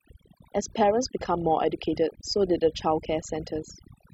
as parents became more educated so did the childcare centres